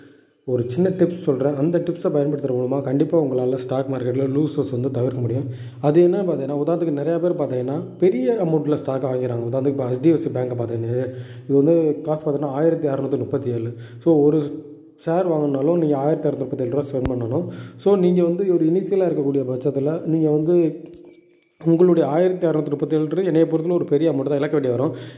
ஒரு சின்ன டிப்ஸ் சொல்கிறேன் அந்த டிப்ஸை பயன்படுத்துகிற மூலமாக கண்டிப்பாக உங்களால் ஸ்டாக் மார்க்கெட்டில் லூசஸ் வந்து தவிர்க்க முடியும் அது என்ன பார்த்தீங்கன்னா உதாரணத்துக்கு நிறையா பேர் பார்த்தீங்கன்னா பெரிய அமௌண்ட்டில் ஸ்டாக் வாங்கிறாங்க உதாரணத்துக்கு இப்போ ஹெச்டிஎஃப்சி பேங்க்கை பார்த்தீங்கன்னா இது வந்து காசு பார்த்தீங்கன்னா ஆயிரத்தி அறநூற்றி முப்பத்தி ஏழு ஸோ ஒரு ஷேர் வாங்கினாலும் நீங்கள் ஆயிரத்தி இரநூத்தி ரூபா ஸ்பெண்ட் பண்ணணும் ஸோ நீங்கள் வந்து ஒரு இனிஷியலாக இருக்கக்கூடிய பட்சத்தில் நீங்கள் வந்து உங்களுடைய ஆயிரத்தி அறநூத்தி முப்பத்தி ஏழு என்னைய பொறுத்தவரை ஒரு பெரிய அமௌண்ட் தான் இழக்க வேண்டிய வரும்